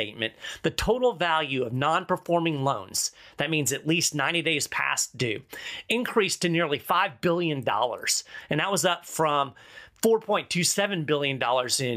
statement, the total value of non performing loans, that means at least 90 days past due, increased to nearly $5 billion. And that was up from $4.27 billion